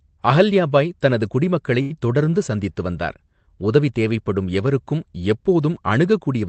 அஹல்யா பாய் தனது குடிமக்களைத் தொடர்ந்து சந்தித்து வந்தார், உதவி தேவைப்படும் எவருக்கும் எப்போதும் அணுகக்கூடியவராக